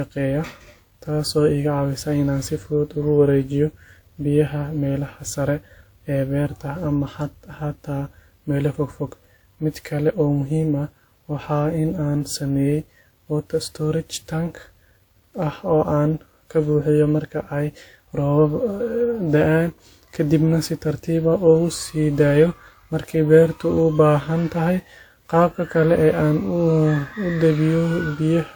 shaqeysa taas oo iga caawisa in aan si fudud ugu wareejiyo biyaha meelaha sare ee beerta ama xataa meelo fog fog. Mid kale oo muhiim ah waa in aan sameeyay water storage tank ah oo aan ka buuxiyo marka ay roobab da’aan, kadibna si tartiib ah ugu sii daayo marka beertu u baahan tahay. Qaabka kale ee aan u dabiyo